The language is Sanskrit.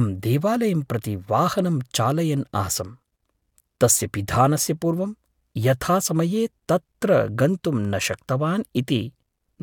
देवालयं प्रति वाहनं चालयन् आसं, तस्य पिधानस्य पूर्वं यथासमये तत्र गन्तुं न शक्तवान् इति